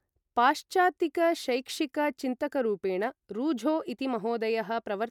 पाश्चात्तिकशैक्षिकचिन्तकरूपेण Rousseau इति महोदयः